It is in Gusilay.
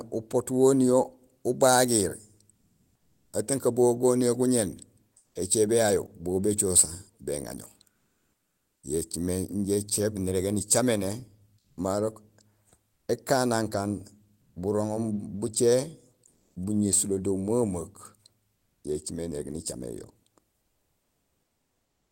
upoot woniyee ubagiir en tant que bugo goni guñéén, écééb yayu bugo bécoho sa, béŋaŋo. Yo écimé injé écééb nirégé nicaméné marok ékanaam kan buroŋoom bucé buŋésulo do memeek; yo écimé nirég nicaméén yo.